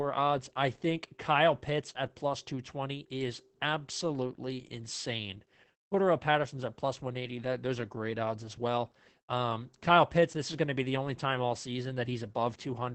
odds, I think Kyle Pitts at plus 220 is absolutely insane. Cordarrelle Patterson's at plus 180. That those are great odds as well. Um, Kyle Pitts, this is going to be the only time all season that he's above 200.